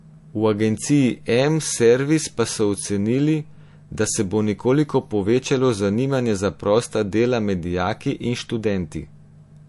V agenciji M servis pa so ocenili, da se bo nekoliko povečalo zanimanje za prosta dela med dijaki in študenti.